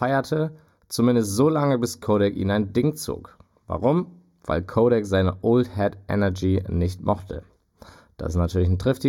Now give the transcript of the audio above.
feierte, zumindest so lange, bis Codex ihn ein Ding zog. Warum? Weil Codex seine Old Head Energy nicht mochte. Das ist natürlich ein triftiger